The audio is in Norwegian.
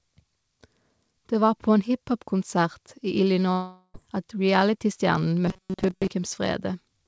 Det var på en hiphop-konsert i Illinois at realitystjernen møtte publikums vrede.